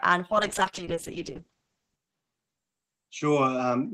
and what exactly it is that you do? Sure. Um,